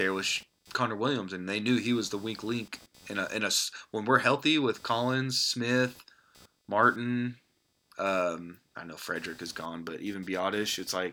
there was Connor Williams, and they knew he was the weak link. In a, in a when we're healthy with Collins, Smith, Martin, um, I know Frederick is gone, but even Biadasz, it's like